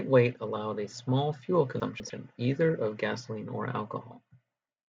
weight allowed a small fuel consumption either of gasoline or alcohol.